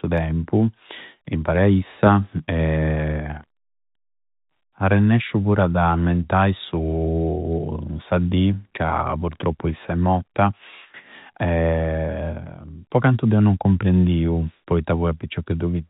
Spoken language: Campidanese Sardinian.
tempu impari a issa. Arrennesciu pura ad ammentai su, sa di in cui purtoppu issa è motta. Po cantu deu non cumprendiu, poitta fui a piccioccheddu